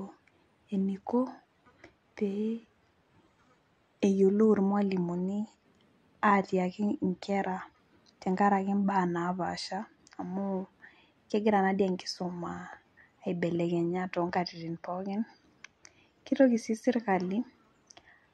eniko pee eyiolou ilmalimuni, atiaki inkera tankaraki inkera napaasha amu kegira nadii enkisuma aibelekenya too inkatitin pooki,